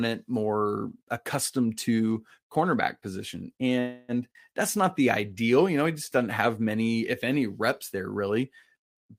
more accustomed to cornerback position. And that's not the ideal. You know, he just doesn't have many, if any, reps there really.